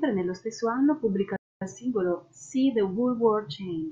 nello stesso anno pubblica il singolo "See the Whole World Change".